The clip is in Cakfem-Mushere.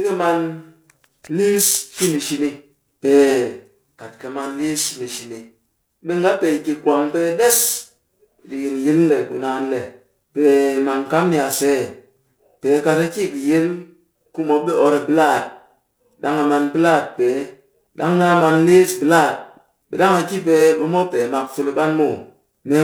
ka man liis shini shini. Pee ka man liis shini shini, ɓe nga pee ki kwangpee ɗess ɗikin yil nde ku naan le. Pee mang kam ni a see, pee kat a ki kɨ yil ku mop ɗi or a bɨlaat, ɗang a man bɨlaat pee, ɗang naa man liis bɨlaat, ɓe ɗang a ki pee, ɓe mop pee mak fulup an muw. Mengu